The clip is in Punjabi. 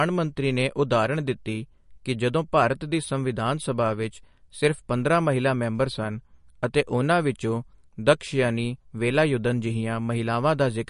ਮੰਤਰੀ ਨੇ ਉਦਾਹਰਣ ਦਿੱਤੀ ਕਿ ਜਦੋਂ ਭਾਰਤ ਦੀ ਸੰਵਿਧਾਨ ਸਭਾ ਵਿੱਚ ਸਿਰਫ਼ ਪੰਦਰਾਂ ਮਹਿਲਾ ਮੈਂਬਰ ਸਨ ਅਤੇ ਉਨ੍ਹਾਂ ਵਿੱਚੋਂ ਦਕਸ਼ਯਾਨੀ ਵੇਲਾਯੁਧਨ ਜਿਹੀਆਂ ਮਹਿਲਾਵਾਂ ਦਾ ਜ਼ਿਕਰ